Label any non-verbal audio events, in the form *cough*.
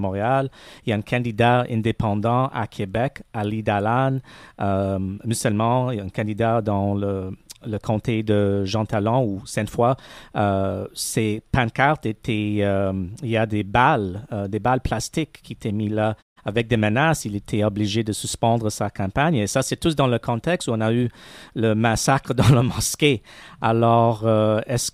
Montréal. Il y a un candidat indépendant à Québec, Ali Dalan, musulman. Il y a un candidat dans le le comté de Jean Talon ou Sainte-Foy, euh, ces pancartes étaient, euh, il y a des balles, euh, des balles plastiques qui étaient mises là avec des menaces. Il était obligé de suspendre sa campagne. Et ça, c'est tous dans le contexte où on a eu le massacre *laughs* dans la mosquée. Alors, est-ce